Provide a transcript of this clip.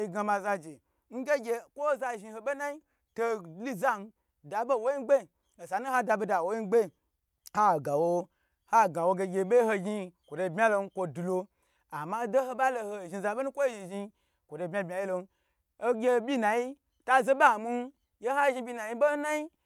gna ma zaje nge gyu kwo za zhni hobo nai tola za da bo woi ngbe osanu ha da boda woi ngbe ha gna wo hagna wo ge ge beyho zhni yi kwo da lo, ama doho ba loho zhni za bonukwoyi zhni zhni yin kwo to bme bme yi lon, ho gye byi na yi wota za bo amu nha zhni byi na yi bo nai